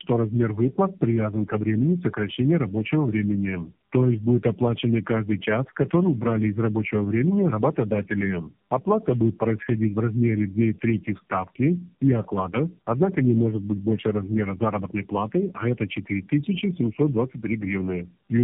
что размер выплат привязан ко времени сокращения рабочего времени. То есть будет оплаченный каждый час, который убрали из рабочего времени работодатели. Оплата будет происходить в размере 2 трети ставки и оклада, однако не может быть больше размера заработной платы, а это 4723 гривны. Юлия